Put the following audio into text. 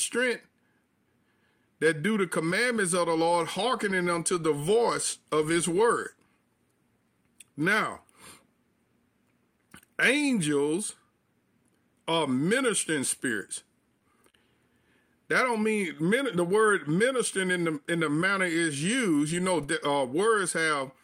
strength, that do the commandments of the Lord, hearkening unto the voice of his word. Now, angels are ministering spirits that don't mean min- the word ministering in the in the manner is used. You know, de- uh, words have